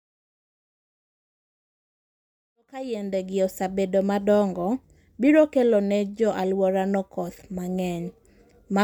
mangény ne oganda. Kendo ka yiende gi osebedo madongo, biro kelo ne jo alworano koth mangény. Ma